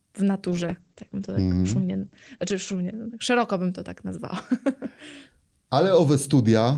w naturze. Tak bym to tak mm. szumnie, znaczy szumnie, no tak, szeroko bym to tak nazwała. Ale owe studia